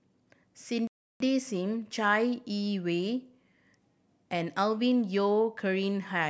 Cindy Sim Chai Yee Wei and Alvin Yeo Khirn Hai